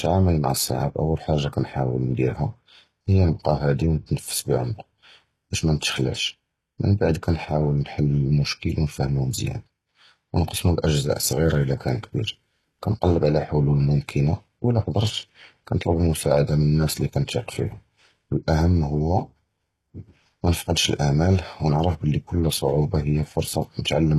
נְתְעַאמְלּוּ مַעַא אֶל-סְּעָאבָּאת? אוּלָא חַאגָּה כּנְחַاوַּל נַעֲמֵל הִיּוּ נִבְקִי שַׁ'דִי וְנִתְנַפֵּס בְּעֻמְקּ בַּשּׁ מַא נִתְחַלַּעְשׁ, וּמִנְבַּעְד כּנְחַאוַּל נְחַלּ הַמְּשְּׁקֶל וְנְפַהְּמוּ מְזִיּאַנָאן וְנַקַּסְּמוּ לְאַעְצָאא סְעִירָה אִלָּא קָאן קְבִיר, כּנְקַלֵּב עַל חֻלוּל מֻכְנָה וְאִלָּא יְגִדְתּ נְטַלְּב הַמֻּסַעַּדָה מִן הַנָּאס לִי כּנְתַאִק בִּיהוּם, וְהַאַחְמַן הוּוּ מַא נְפִקֵּדְש אֶל-אֻמַּל וְנַעְרֵף בְּלִי כּוּל סְּעָאבָּה הִיּוּ פְרְסָה נִתְעַלְּמּוּ